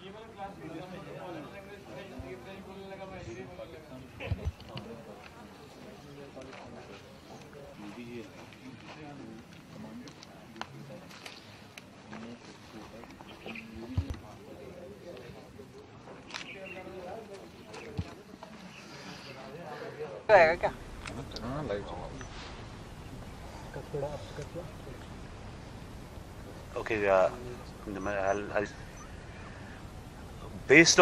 okay uh, based